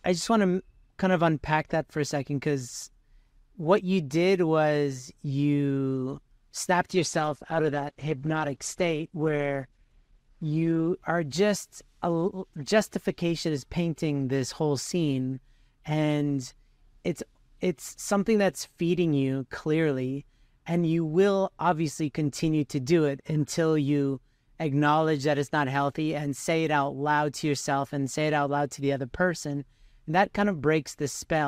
I just want to kind of unpack that for a second because what you did was you snapped yourself out of that hypnotic state where you are just a justification is painting this whole scene and it's it's something that's feeding you clearly and you will obviously continue to do it until you acknowledge that it's not healthy and say it out loud to yourself and say it out loud to the other person that kind of breaks the spell